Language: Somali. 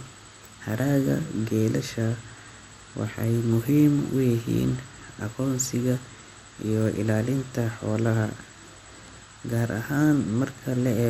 haragga geelasha waxay muhiim u yihiin aqoonsiga iyo ilaalinta xoolaha, gaar ahaan marka la